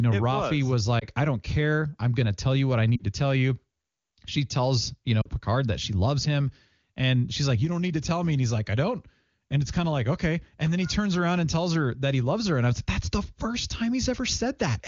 know, it Raffi was. was like, I don't care. I'm going to tell you what I need to tell you. She tells, you know, Picard that she loves him. And she's like, You don't need to tell me. And he's like, I don't. And it's kind of like, okay. And then he turns around and tells her that he loves her. And I was like, that's the first time he's ever said that,